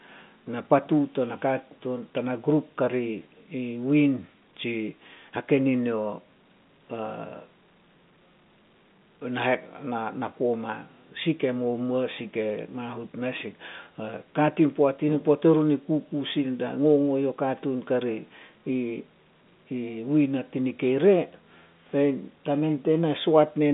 patu tana grup kari win tsi hakenin yo na koma. Si ke momuo, si ke mahut meh. Poat erun di kuku sin da ngongo yo katuun kari i win a ta nikei re, bai tamen tena soat nena